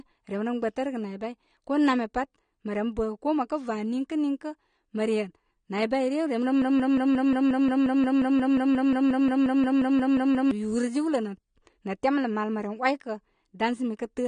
remren gbətərəgə naybay. Ko namya pat məren bə ko mə kə va niŋkə', niŋkə ren yurə jiwlə nə' temlə mal mə ren wai kə. Dan sə mi kə tə'ə'